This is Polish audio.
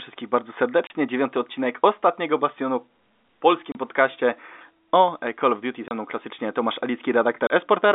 wszystkich bardzo serdecznie. Dziewiąty odcinek ostatniego bastionu polskim podcaście o e, Call of Duty. Ze mną klasycznie Tomasz Alicki, redaktor Esportera.